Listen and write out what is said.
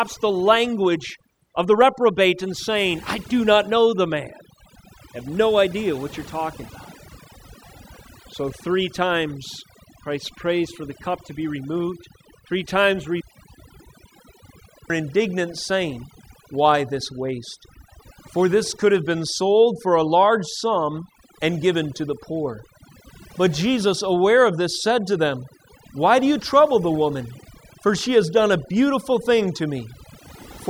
the language of the reprobate and saying, I do not know the man. I have no idea what you're talking about. So, three times Christ prays for the cup to be removed. Three times, re- indignant, saying, why this waste? For this could have been sold for a large sum and given to the poor. But Jesus, aware of this, said to them, Why do you trouble the woman? For she has done a beautiful thing to me. For